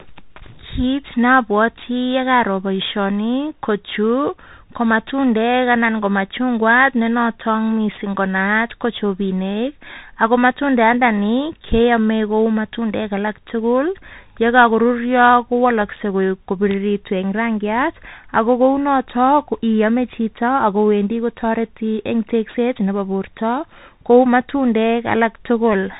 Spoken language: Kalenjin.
Kit nabwati yeager boishoni, ko chu ko matundek anan ko machungwat ne notok mising ko naat ko chobinek. Ako machungwandani keamei kou matundek alak tugul, yekakorurya kowalaskei kobiriritu eng rangyat ako kounotok iame chito akowendi kotareti eng rekset nebo borta kou matundek alak tugul.